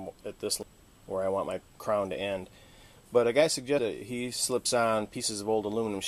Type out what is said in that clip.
at this where I want my crown to end. But a guy suggested that he slips on pieces of old aluminum